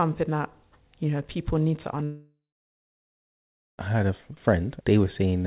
something that you know people need to had a friend. They were saying